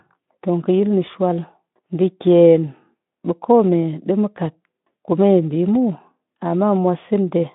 tongkɨyil ni shwal, ɗiikyen ɓee kome ɗii mu kat kumeɓii muw amma mwaseɗe